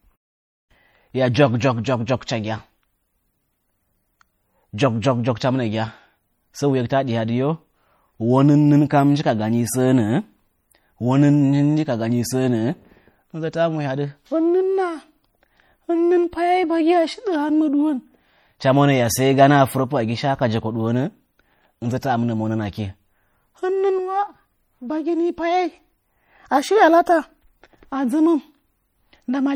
Ya jauk, jauk jauk hɨcha gya, jauk jauk hɨcha mɨnga gya, sə wuyekɨtəa ɗahadɨ, “wo nɨn nɨn kam shi ka ganii səə nə'ə? Wo nɨn nɨn shi ka gani səə naəə? Inzətəa manə, hɨn nɨn na, hɨn nɨn bagi pa'yai ashi tɨzanənnə ɗuwon". Hɨcha monə ya sai ganə a furpwangi shaa ka jeko ɗuwonə? Ɨnzətəa mɨnə monən, hɨn nɨn wa bagi pa yai ashi yalata a dzəmə ndama